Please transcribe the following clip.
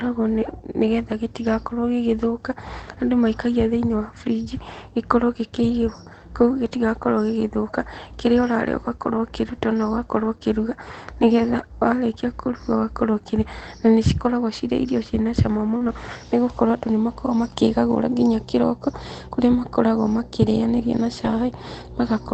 nĩgetha gĩtigakorwo gĩgĩthũka, andũ maikagia thĩiniĩ wa burinji, gĩkorwo gĩkĩigwo kũu gĩtigakorwo gĩgĩthũka, kĩrĩa ũrarĩa ũgakorwo ũkĩruta na ũgakorwo ũkĩruga, nĩgetha warĩkia kũruga ũgakorwo ũkĩrĩa na nĩcikoragwo cirĩ irio ciĩna cama mũno, nĩgũkorwo andũ nĩmakoragwo makĩgagũra nginya kĩroko, kũrĩa makoragwo makĩrĩanĩria na caai, magakorwo